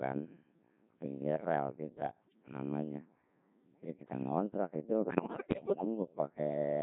kan pinggir rel kita namanya ya kita ngontrak itu rumah digembok pakai